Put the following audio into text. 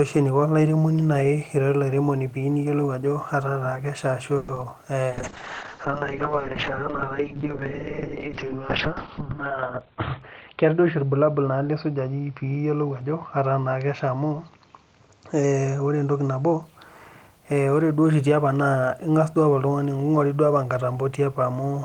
eneiko olairemoni naaji, ira olairemoni pee etaa taa kesha ashu, etaa kebau erishata, nijo pee iteru asha naa, keetae oshi ilbulabol lisuj pee iyiolou ajo, etaa naa kesha amu, ore entoki nabo Ore duo oshi tiapa naa ingas duo oltungani .kingoru duo apa nkatampo tiapa amu,